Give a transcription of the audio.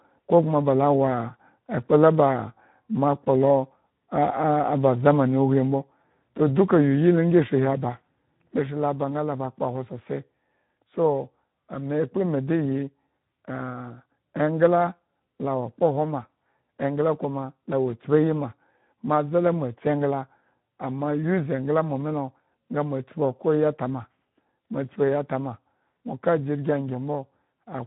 ko kuman bala wa a ekpla la ba makpo lo aa ba zamani huhwi mbo, so, duka uyiyi ngi shri ohi aba. ashri lo ba nga, la ba wo kpohwo sosai so, ame ekpla me de gi engla la wo kpohwo ma. engla kuma lawo tpuayi ma. maze la motsi engla, amo use engla amo use engla momi lo nga mo tpi okhro yi atama, ma tpiyi atama nwo ka jirgi angye mbo,